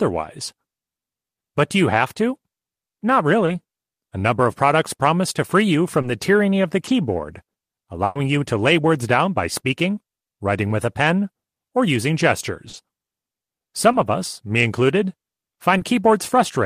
otherwise. But do you have to? Not really. A number of products promise to free you from the tyranny of the keyboard, allowing you to lay words down by speaking, writing with a pen, or using gestures. Some of us, me included, find keyboards frustrating